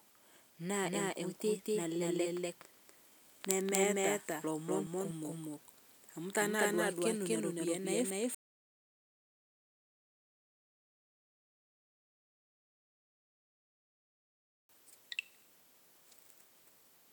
naa enkoitei nalelek nemeata lomon kumoo amu tanaa duake nonia ropiyani naifaa